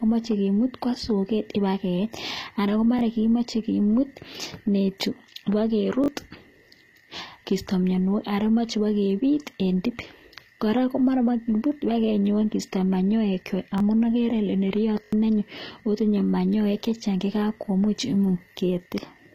kimoche kimut kwoo soket ibakeeny anan kemoche kimut nechuu ibokerut kisto mionwokik anan moche bokebit en tiip, koraa ko mara moe kimut kibakenyoan kisto manyoekwak amun okere olee neriotin anyun otinye manyoek chechang chekakomuch ketil.